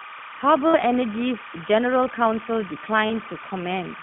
harbour Energy's general counsel declined to comment